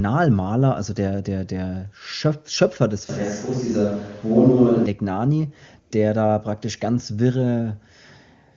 Originalmaler, also der, der, der Schöpfer des Freskos, dieser Buono Legnani, der da praktisch ganz wirre